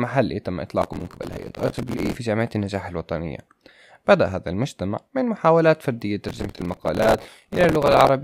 محلي تم إطلاقه من قبل هيئة IEEE في جامعة النجاح الوطنية بدأ هذا المجتمع من محاولات فردية ترجمة المقالات إلى اللغة العربية